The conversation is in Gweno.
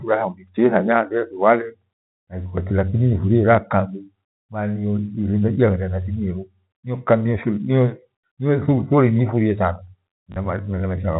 thuruali, ithanya nichie niree thuruale lakini nifurie iraa kantu, Luvaha niyo iyaghende no dini yera. Niyo Niyo niifurie sana maisha